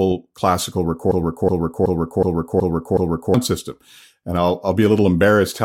classical recordings sound system. And I'll I'll be a little embarrassed